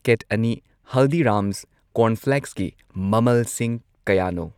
packet ꯑꯅꯤ ꯍꯜꯗꯤꯔꯥꯝꯁ ꯀꯣꯔꯟꯐ꯭ꯂꯦꯛꯁꯀꯤ ꯃꯃꯜꯁꯤꯡ ꯀꯌꯥꯅꯣ